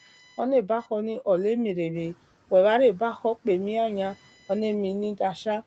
onebakhor ni ole amirebhe wel bhamie bakhoremi uada shiawel bha mie bakhor